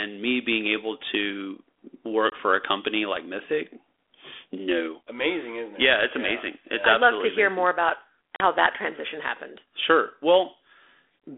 and me being able to work for a company like mythic no. Amazing, isn't it? Yeah, it's amazing. Yeah. It's I'd love to hear amazing. more about how that transition happened. Sure. Well,